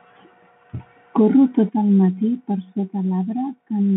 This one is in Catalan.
Corro tot el matí per sota l'arbre